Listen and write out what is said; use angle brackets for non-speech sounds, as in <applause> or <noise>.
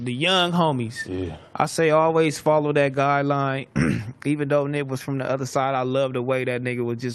the young homies. Yeah. I say always follow that guideline. <clears throat> Even though Nick was from the other side, I love the way that nigga was just